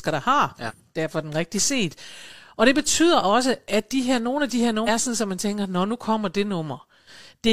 der har. Ja. Derfor den rigtig set. Og det betyder også, at de her, nogle af de her numre, er sådan, så man tænker, nå, nu kommer det nummer. Det